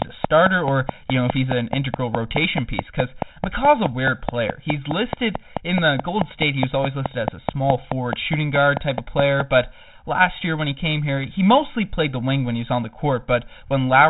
a starter or, you know, if he's an integral rotation piece, because McCaw's a weird player. He's listed in the Golden State, he was always listed as a small forward shooting guard type of player, but last year when he came here, he mostly played the wing when he was on the court, but when Lowry